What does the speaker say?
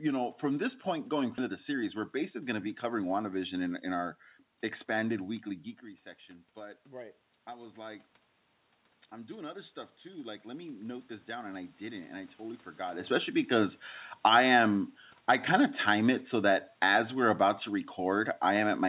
you know, from this point going end of the series, we're basically going to be covering WandaVision in, in our expanded weekly geekery section. But right, I was like, I'm doing other stuff too. Like, let me note this down, and I didn't, and I totally forgot. Especially because I am, I kind of time it so that as we're about to record, I am at